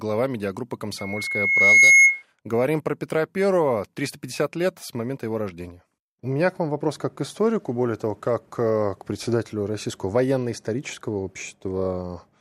глава медиагруппы «Комсомольская правда». Говорим про Петра Первого. 350 лет с момента его рождения. У меня к вам вопрос как к историку, более того, как э, к председателю Российского военно-исторического общества.